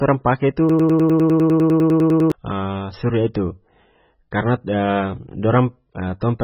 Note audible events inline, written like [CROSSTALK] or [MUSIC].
torang pake [HESITATION] surya itu karena [HESITATION] dorang tong